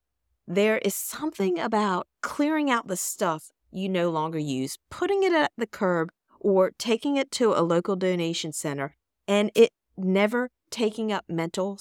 There is something about clearing out the stuff you no longer use, putting it at the curb, or taking it to a local donation center, and it never taking up mental